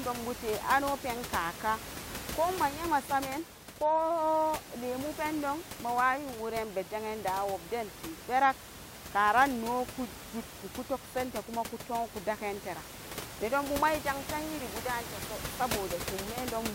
pendonbute ano penkaka ko ma nyema samen ko lemu pendon mawawin woren beja'anda wobdante verag karan inoku gudkun kutoksante kuma kuto dakenteran nedonbuma ijan pen irinbuda teso saboda sommedonbute